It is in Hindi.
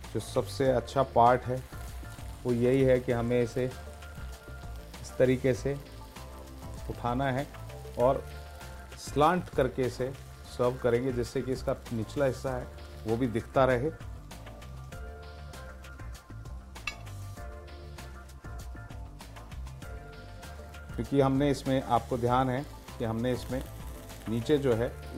जो सबसे अच्छा पार्ट है वो यही है कि हमें इसे इस तरीके से उठाना है और स्लांट करके इसे सर्व करेंगे जिससे कि इसका निचला हिस्सा है वो भी दिखता रहे क्योंकि हमने इसमें आपको ध्यान है कि हमने इसमें नीचे जो है